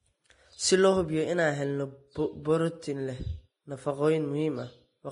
si loo hubiyo inaan helno borotiin leh nafaqooyin muhiim ah